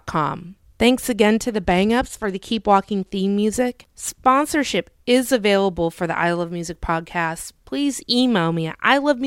Thanks again to the Bang Ups for the Keep Walking theme music. Sponsorship is available for the I Love Music podcast. Please email me at I Love